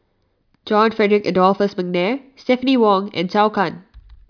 John Frederick Adolphus McNair Stephanie Wong and Zhou Can